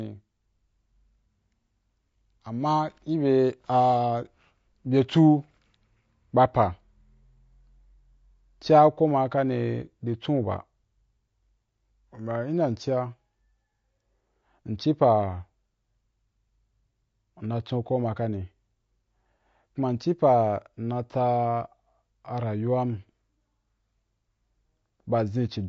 ani ama i be byachu ba pa cia koma kani ri chon ba, u bya inda mcia mc pa nna chon kuma kani kuma mci pa nna tsa arayuwam ba hin xhidon